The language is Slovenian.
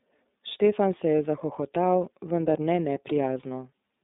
Štefan se je zahohotal, vendar ne neprijazno.